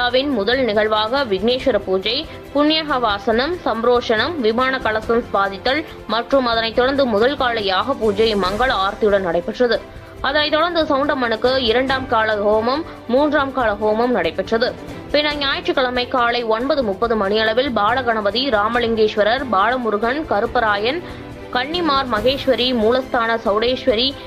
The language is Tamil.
விழாவின் முதல் நிகழ்வாக விக்னேஸ்வர பூஜை புண்ணியக வாசனம் சம்ரோஷனம் விமான கலசம் சுவாதித்தல் மற்றும் அதனைத் தொடர்ந்து முதல் காலையாக யாக பூஜை மங்கள ஆர்த்தியுடன் நடைபெற்றது அதனைத் தொடர்ந்து சவுண்டம்மனுக்கு இரண்டாம் கால ஹோமம் மூன்றாம் கால ஹோமம் நடைபெற்றது பின்னர் ஞாயிற்றுக்கிழமை காலை ஒன்பது முப்பது மணியளவில் பாலகணபதி ராமலிங்கேஸ்வரர் பாலமுருகன் கருப்பராயன் கன்னிமார் மகேஸ்வரி மூலஸ்தான சௌடேஸ்வரி